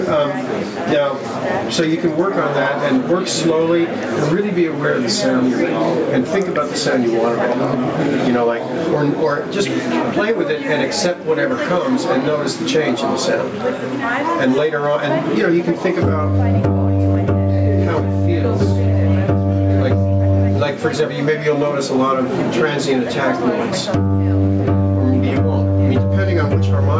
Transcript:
um, now, so you can work on that and work slowly and really be aware of the sound you're making and think about the sound you want to You know, like, or, or just play with it and accept whatever comes and notice the change in the sound. And later on, and you know, you can think about how it feels. Like, like for example, you, maybe you'll notice a lot of transient attack noise. Or maybe you won't. I mean, depending on which harmonic